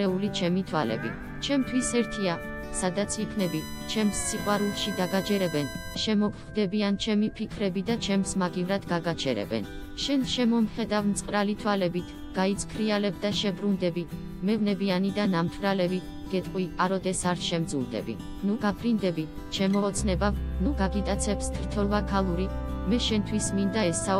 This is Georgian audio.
ამხრეული ჩემი თვალები. ჩემთვის ერთია, სადაც იქნები, ჩემს სიყვარულში დაგაჯერებენ, შემოგხვდებიან ჩემი ფიქრები და ჩემს მაგივრად გაგაჩერებენ. შენ შემომხედავ მწყრალი თვალებით, გაიცქრიალებ და შებრუნდები, მევნებიანი და ნამთრალები, გეტყვი, აროდეს არ შემძულდები. ნუ გაფრინდები, ჩემო ოცნება, ნუ გაგიტაცებს თრთოლვა ქალური, მე შენთვის მინდა ეს